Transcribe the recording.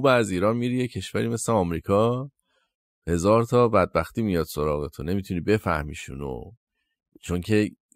از ایران میری یه کشوری مثل آمریکا هزار تا بدبختی میاد سراغ تو نمیتونی بفهمیشون چون که